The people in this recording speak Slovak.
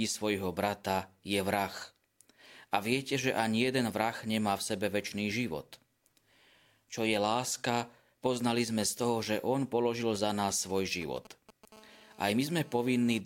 svojho brata, je vrah. A viete, že ani jeden vrah nemá v sebe väčší život. Čo je láska, poznali sme z toho, že on položil za nás svoj život. Aj my sme povinní